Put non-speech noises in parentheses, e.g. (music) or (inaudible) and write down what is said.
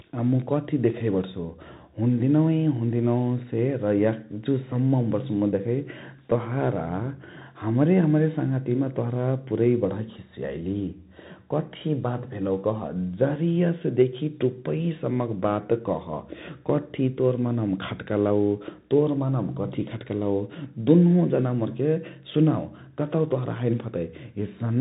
(noise) कथी देखै बणसु, हुन्देनवै हुन्देनवइ से आ याजु सम्म बणसु मुइ देखइ तोहरा (noise) हमरे हमरे सङ्हती मा तोहरा पुरइ बणहा ख्सियइली । (noise) कथी बात भेलउ कह जरिया से देखी टुपइ सम्म क बात कह। (noise) कथी तोर मनवा मा खट्कलउ, तोर मनवा मा कथी खट्कलउ दुनुहु जाना मोर के सुनाउ । कतउ तोहरा हैने फद्कइ (noise) एसनक